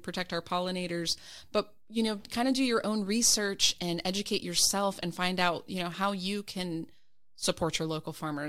protect our pollinators but you know kind of do your own research and educate yourself and find out you know how you can support your local farmers